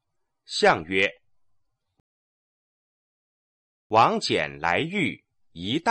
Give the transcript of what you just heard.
相曰：王翦来遇，一